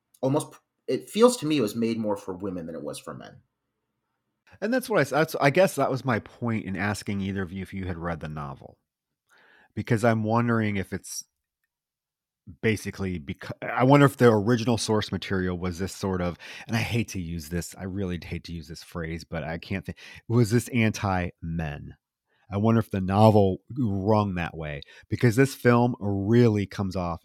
almost it feels to me it was made more for women than it was for men. And that's what I that's, I guess that was my point in asking either of you if you had read the novel. Because I'm wondering if it's basically because I wonder if the original source material was this sort of and I hate to use this I really hate to use this phrase but I can't think was this anti men I wonder if the novel rung that way because this film really comes off